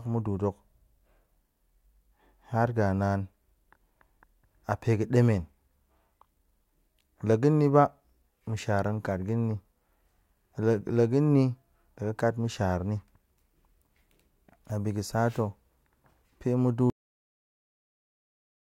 mudu'ut hok, har ga naan a pae ga̱ ɗemen. la ga̱n ni ba, ma̱shar tong ƙat ga̱n ni, le la ga̱n ni ɗe ga̱ kat ma̱shar ni, a bi ga̱ sa to pae mudu'ut